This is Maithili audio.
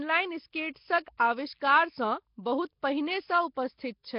इनलाइन स्केट्सक आविष्कारसँ बहुत पहिनेसँ उपस्थित छै।